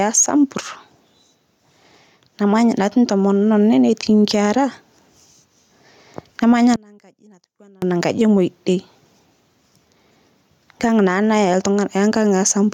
esamburr, namanya natii ntomononj netii nkera, namanya naa nkaji natiuwana ana nkaji emoidei, nkang' naa ana eltung'an ee nkang' esamburr